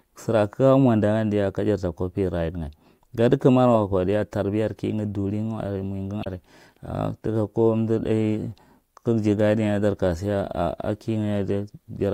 Sara kaga mwanda gan diya kajar ta copy right nga gada kaamwa wakwa diya tarbiyar mugan are, during are taka ko amda dai kig guidinnadar ka sa a ki nga dara